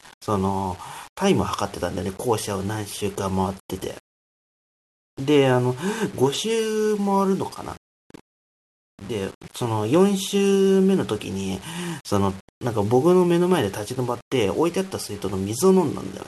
その、タイムを測ってたんだよね。校舎を何周か回ってて。で、あの、5周回るのかなで、その4周目の時に、その、なんか僕の目の前で立ち止まって、置いてあった水筒の水を飲んだんだよ